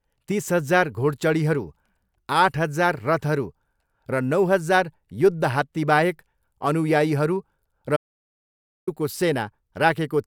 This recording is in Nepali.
तिस हजार घोडचढीहरू, आठ हजार रथहरू र नौ हजार युद्ध हात्तीबाहेक अनुयायीहरू र सेना राखेको